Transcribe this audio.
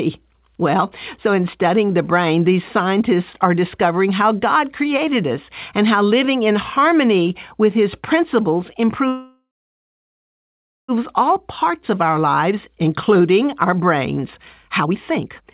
Well, so in studying the brain, these scientists are discovering how God created us and how living in harmony with His principles improves all parts of our lives, including our brains, how we think.